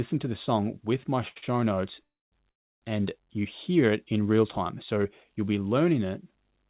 listen to the song with my show notes and you hear it in real time. So you'll be learning it,